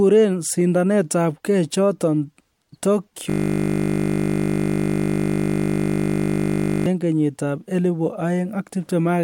sindanetab gee choton Tokyo en kenyitab 2021